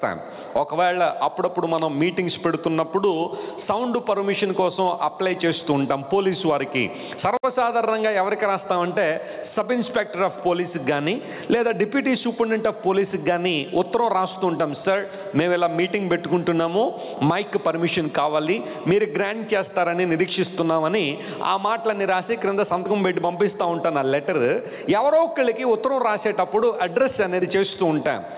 ఒకవేళ అప్పుడప్పుడు మనం మీటింగ్స్ పెడుతున్నప్పుడు సౌండ్ పర్మిషన్ కోసం అప్లై చేస్తూ ఉంటాం పోలీసు వారికి సర్వసాధారణంగా ఎవరికి రాస్తామంటే సబ్ ఇన్స్పెక్టర్ ఆఫ్ పోలీస్కి కానీ లేదా డిప్యూటీ సూపరింటెండెంట్ ఆఫ్ పోలీస్కి కానీ ఉత్తరం రాస్తూ ఉంటాం సార్ మేము ఇలా మీటింగ్ పెట్టుకుంటున్నాము మైక్ పర్మిషన్ కావాలి మీరు గ్రాంట్ చేస్తారని నిరీక్షిస్తున్నామని ఆ మాటలన్నీ రాసి క్రింద సంతకం పెట్టి పంపిస్తూ ఉంటాను ఆ లెటర్ ఎవరో ఒకళ్ళకి ఉత్తరం రాసేటప్పుడు అడ్రస్ అనేది చేస్తూ ఉంటాం